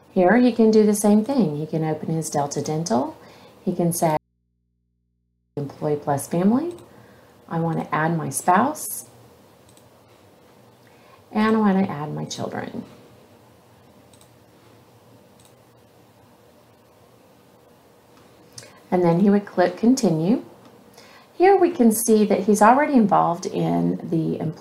Here he can do the same thing. He can open his Delta Dental he can say, employee plus family. I want to add my spouse. And I want to add my children. And then he would click continue. Here we can see that he's already involved in the Employee